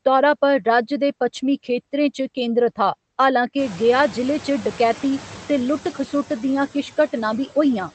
तौरा पर राज्य दे पच्छमी खेतरें च केंद्रत हा, हालां के गया जि'ले च डकैती ते लुट्ट खसुट्ट दियां किश घटनां बी होइयां।